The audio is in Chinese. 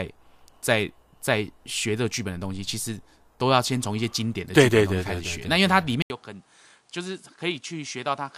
在在学这个剧本的东西，其实都要先从一些经典的剧本开始学。那因为它里面有很就是可以去学到它